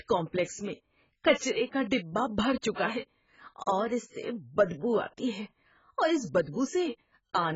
complex میں کچرے کا ڈبہ بھر چکا ہے اور اس سے بدبو آتی ہے اور اس بدبو سے